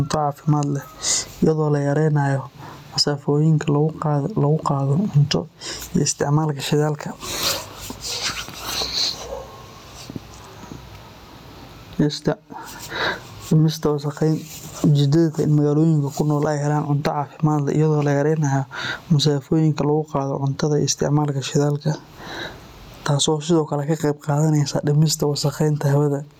cunto caafimaad leh, iyadoo la yareynayo masaafooyinka lagu qaado cuntada iyo isticmaalka shidaalka, taas oo sidoo kale ka qeyb qaadaneysa dhimista wasakheynta hawada.